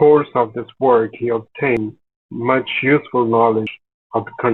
course of this work, he obtained much useful knowledge of the